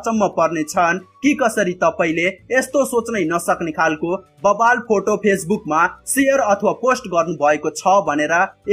अचम्म पर्ने छन् कि कसरी तपाईँले यस्तो सोच्नै नसक्ने खालको बबाल फोटो फेसबुकमा सेयर अथवा पोस्ट गर्नु भएको छ भनेर